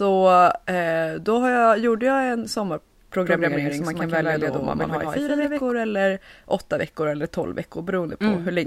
Så eh, då har jag, gjorde jag en sommarprogrammering som man kan välja då om man vill ha i fyra veckor eller åtta veckor eller tolv veckor beroende på mm. hur länge